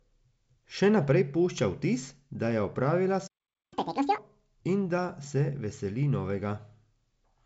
Še naprej pušča vtis, da je opravila s preteklostjo in da se veseli novega.